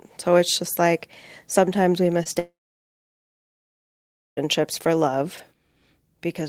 so it's just like sometimes we mistake relationships for love because